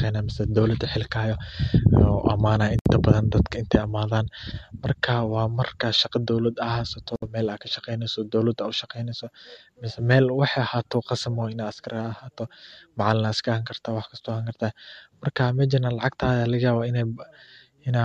shaqaynayo masah dowlada xirkahayo imanayo inta baadan dadka inta imadan marka wa marka shaqada dowlad ad hasoh mal ad ka shaqaynasoh dowlad ad u shaqynasoh masah mal aya ahatoh qasab asar ad ahatoh ama macalin aya iska ahani kartah wax kasto ad ahani kartah marka mashan lacagtada, ina